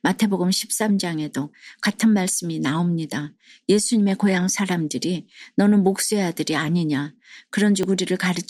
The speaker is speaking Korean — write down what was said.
마태복음 13장에도 같은 말씀이 나옵니다. 예수님의 고향 사람들이 너는 목수의 아들이 아니냐. 그런즉 우리를 가르치는